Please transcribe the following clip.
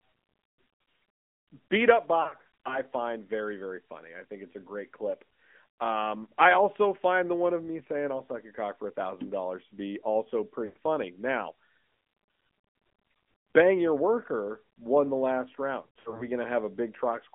beat up box, I find very, very funny. I think it's a great clip. Um, I also find the one of me saying I'll suck your cock for a thousand dollars to be also pretty funny. Now, Bang Your Worker won the last round. So are we going to have a Big Trox